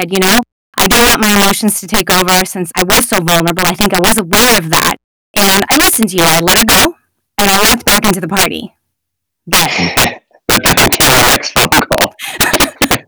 you know, I don't want my emotions to take over since I was so vulnerable. I think I was aware of that. And I listened to you. I let her go and I walked back into the party. But but then came the next phone call.